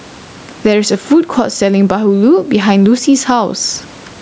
There IS A Food Court Selling Bahulu behind Lucie's House